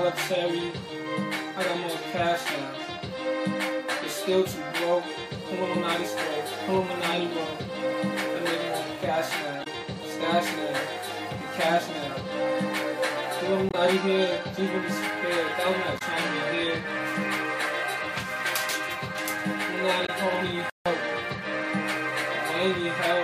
Solitary. I got more cash now. It's still too broke. Illuminati stroke. Illuminati roll. I need more cash now. Stash now. The cash now. Illuminati here. People is scared. That was not trying here. Lord need help. I need help.